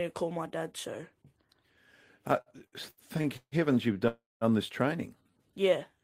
to call my dad. So. Uh, thank heavens you've done this training. Yeah.